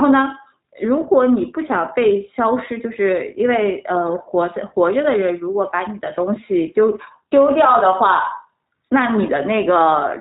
后呢，如果你不想被消失，就是因为呃，活着活着的人如果把你的东西丢丢掉的话，那你的那个